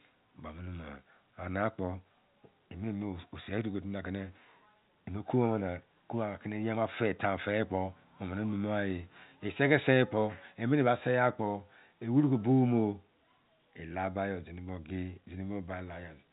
o ba mọ numugha. Ama kpọ emim ba wo seni kị duo eni oku bo bo ema ki eye ama tan feyikpọ omini mumugha e. E sei ki sei kpọ enini ba seigha kpọ e wuru ki bou mo ela bai ya zini bo oge zini bo la ya